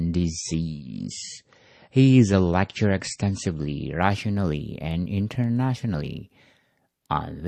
disease. He is a lecturer extensively, rationally, and internationally on